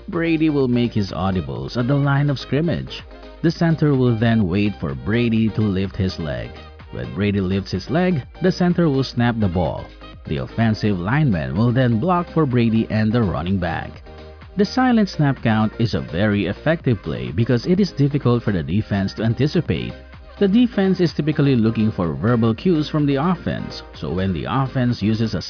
Brady will make his audibles at the line of scrimmage. The center will then wait for Brady to lift his leg. When Brady lifts his leg, the center will snap the ball. The offensive lineman will then block for Brady and the running back. The silent snap count is a very effective play because it is difficult for the defense to anticipate the defense is typically looking for verbal cues from the offense, so when the offense uses a